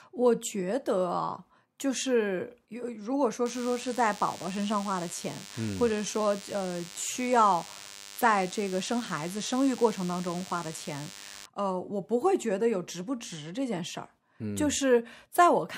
我觉得啊，就是有，如果说是说是在宝宝身上花的钱，或者说呃需要。在这个生孩子生育过程当中花的钱，呃，我不会觉得有值不值这件事儿，就是在我看